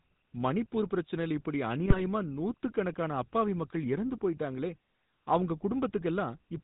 மணிப்பூர் பிரச்சனைல இப்படி அநியாயமா நூத்துக்கணக்கான அப்பாவி மக்கள் இறந்து போயிட்டாங்களே, அவங்க குடும்பத்துக்கெல்லாம்